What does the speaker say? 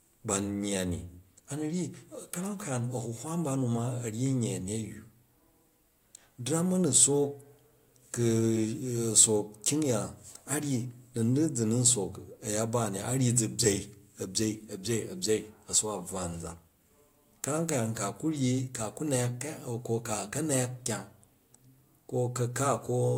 ban yya ni, ka̱ram ka̱ram, a̱huhwa ba nu ma a ryyi nye a̱nyeyyu. Dramu a̱ nusook ku a sook kyungya, a ryyi dani di zun sook a̱yaba a ryyi zu byei a byei, a byei, a byei a su wa bvwa a̱n za. Ka̱ram ka̱yaan ka ku ryyi ka ku ryan kyang ko ka ka nyak kyang, ko kaka ko